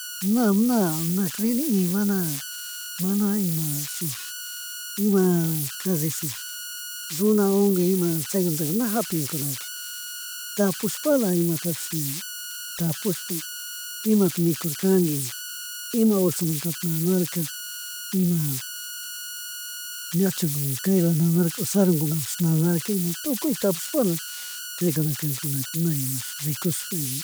Na na na crini mana ima mana shuk ima kashi shuk runa unguy chaykunata na hapinkunaka tapushkpala imatapish, tapushpa imata mikurkangui ima horasmantatananarka, ima ñachu kayla nanarka o sharunkunamush nanraka ima tukuyta tapushpala chaykunaka kankuna na ima rikush ima